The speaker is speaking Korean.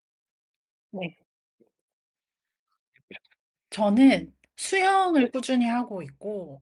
네. 저는 수영을 꾸준히 하고 있고